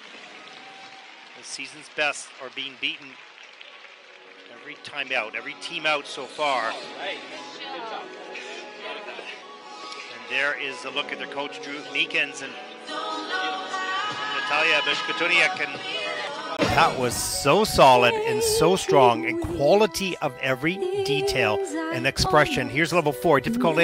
The season's best are being beaten every time out, every team out so far. And there is a look at their coach, Drew Meekins, and Natalia Mishkutionok, that was so solid and so strong and quality of every detail and expression. Here's level four, difficult